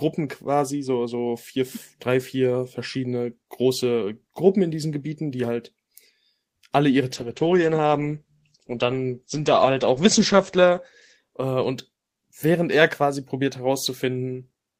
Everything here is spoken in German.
Gruppen quasi, so, so vier, drei, vier verschiedene große Gruppen in diesen Gebieten, die halt alle ihre Territorien haben und dann sind da halt auch Wissenschaftler äh, und während er quasi probiert herauszufinden,